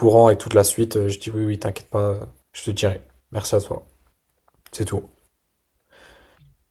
courant et toute la suite. Euh, Je dis oui, oui, t'inquiète pas, euh, je te dirai. Merci à toi, c'est tout.